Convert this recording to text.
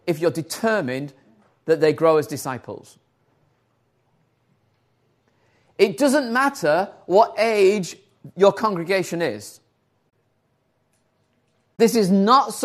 if you're determined that they grow as disciples. It doesn't matter what age your congregation is. This is not